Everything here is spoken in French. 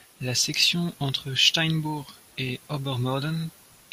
La section entre Steinbourg et Obermodern est